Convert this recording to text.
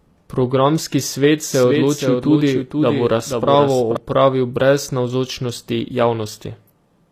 Programski svet se je odločil tudi, da bo razpravo opravil brez navzočnosti javnosti.